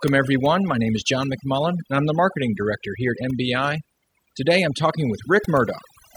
everyone. My name is John McMullen, and I'm the marketing director here at MBI. Today, I'm talking with Rick Murdoch,